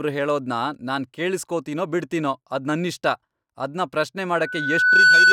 ಹೇಳೋದ್ನ ನಾನ್ ಕೇಳುಸ್ಕೊತೀನೋ ಬಿಡ್ತೀನೋ ಅದ್ ನನ್ನಿಷ್ಟ, ಅದ್ನ ಪ್ರಶ್ನೆ ಮಾಡಕ್ಕೆ ಎಷ್ಟ್ರೀ ಧೈರ್ಯ